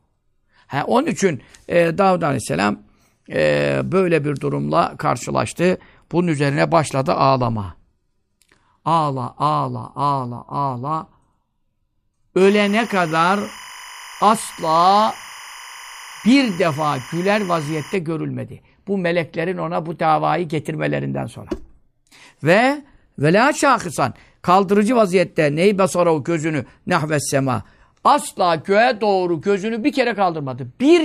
Ha, onun için e, Davud Aleyhisselam e, böyle bir durumla karşılaştı. Bunun üzerine başladı ağlama. Ağla, ağla, ağla, ağla. Ölene kadar asla bir defa güler vaziyette görülmedi. Bu meleklerin ona bu davayı getirmelerinden sonra. Ve velâ şahısan kaldırıcı vaziyette ney basarav gözünü nahves sema asla göğe doğru gözünü bir kere kaldırmadı. Bir